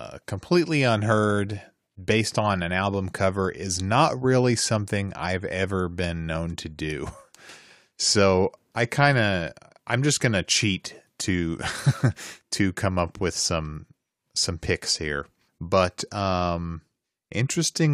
completely unheard based on an album cover is not really something I've ever been known to do. So I kind of I'm just gonna cheat to to come up with some some picks here. But um, interestingly